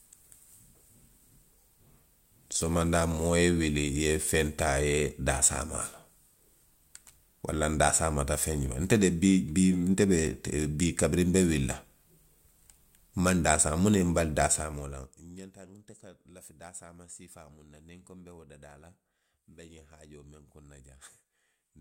somondaa doroŋ i ye wili i ye feŋ taa i ye i daasaama a la, walla nŋa ndaasaama kafee la. Nte de, bii, bii, nte de bii kabiriŋ nbe wili la. nmaŋ daasaama. Muŋ ne ye nbali daasaamoo la, nňanta. nte se, nlafi daasaama siifaa miŋ na, niŋ nko be wo dadaa la. nbe ňiŋ haajoo miŋ kunna na jaŋ